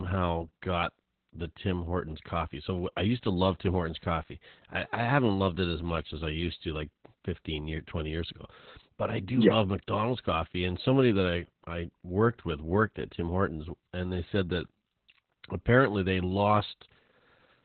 somehow got the Tim Hortons coffee. So I used to love Tim Hortons coffee. I, I haven't loved it as much as I used to, like 15 year, 20 years ago, but I do yeah. love McDonald's coffee. And somebody that I I worked with worked at Tim Hortons, and they said that apparently they lost